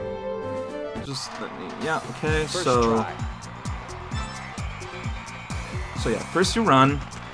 Just let me... Yeah, okay, first so... Try. So yeah, first you run.